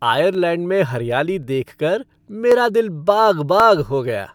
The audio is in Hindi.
आयरलैंड में हरियाली देख कर मेरा दिल बाग़ बाग़ हो गया।